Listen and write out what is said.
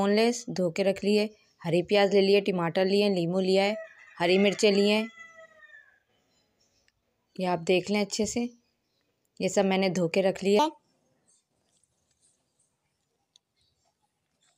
boneless धो के रख लिए हरी प्याज ले लिए टमाटर लिए लीमू लिया है हरी मिर्चें लिए ये आप देख लें अच्छे से ये सब मैंने धो के रख लिया है